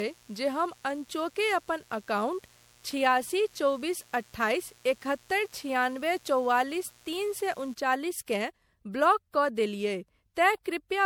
जे हम अनचोके अपन अकाउंट छियासी चौबीस अठ्ठाइस एकहत्तरि छियानबे चौवालीस तीन सए उनचालीसकेँ ब्लॉक कऽ देलियै तेँ कृपया